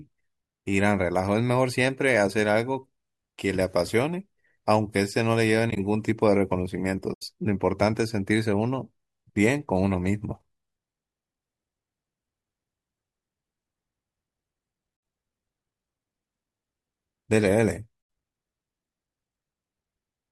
y gran relajo. Es mejor siempre hacer algo que le apasione, aunque ese no le lleve ningún tipo de reconocimientos. Lo importante es sentirse uno bien con uno mismo. Dele, dele.